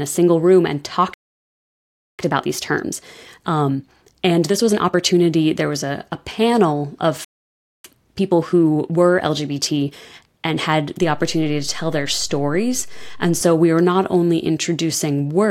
a single room and talked about these terms um, and this was an opportunity there was a, a panel of people who were LGBT and had the opportunity to tell their stories. And so we were not only introducing